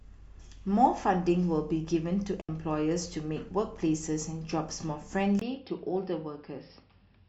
more funding will be given to employers to make workplaces and jobs more friendly to older workers